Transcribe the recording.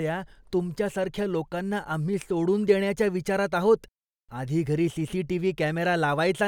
तुमच्या सारख्या लोकांना आम्ही सोडून देण्याच्या विचारात आहोत, आधी घरी सी.सी.टी.व्ही. कॅमेरा लावायचा